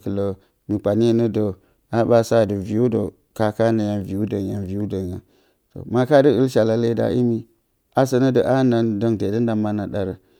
gǝkɨlǝ, mi kpanye nǝ dǝ. A ɓa sa atɨ, viriw dǝ kaakanǝ yang, viriw dǝn yang. Ma ka dɨ ɨl shalale da imi, asǝ nǝ ndǝng te dɨ mban a ɗarǝn.